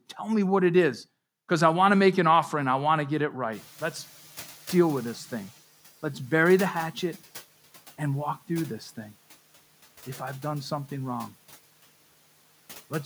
tell me what it is, because I want to make an offering. I want to get it right. Let's deal with this thing. Let's bury the hatchet and walk through this thing. If I've done something wrong, let's